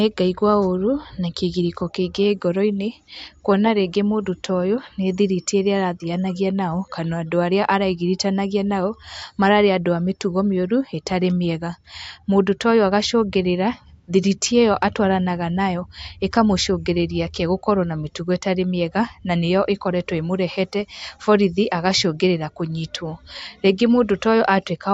Nĩngaigua ũru na kĩgirĩko kĩingĩ ngoroinĩ kwona rĩngĩ mũndũ ta ũyũ nĩthiriti ĩrĩa arathianagia nao kana andũ arĩa aregitiganania nao mararĩ andũ amĩtugo mĩũru ĩtarĩ mĩega, mũndũ ta ũyũ agacungĩrĩra, thiriti ĩyo atwaranaga nayo ĩkamũcungĩrĩria nake agakorwo na mĩtugo ĩtarĩ mĩega na nĩyo ĩkoretwe ĩmũrehete borithi agacũngĩrĩria kũnyitwo, rĩngĩ mũndũ ta ũyũ atuĩka